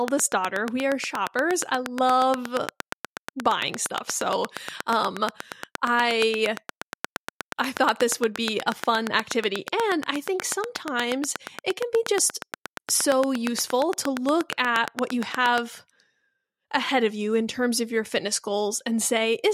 eldest daughter. We are shoppers. I love buying stuff. So, um, I I thought this would be a fun activity. And I think sometimes it can be just so useful to look at what you have ahead of you in terms of your fitness goals and say, is